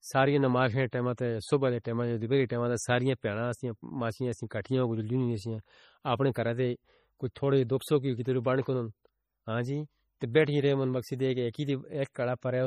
ساریاں نماز ہیں تیمہ تے صبح دے تیمہ جیدی بڑی تیمہ دا ساریاں پیناں ہم کٹھیاں، کچھ لینی ہیں اپنے کرا دے کچھ تھوڑے دک سکو کیتے تو بانو۔ ہاں جی، تے بیٹھیں رہیں من مقصد ایک کڑا پریا،